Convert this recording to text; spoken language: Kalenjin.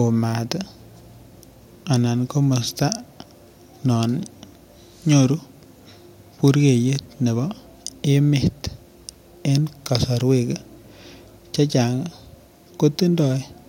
oo maat anan komasta non nyoru burgeyet nebo emet en kasarwek Che Chang kotindoi